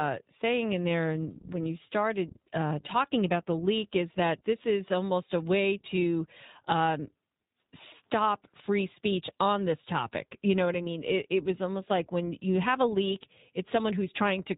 uh, saying in there, and when you started uh, talking about the leak, is that this is almost a way to. Um, stop free speech on this topic. You know what I mean? It, it was almost like when you have a leak, it's someone who's trying to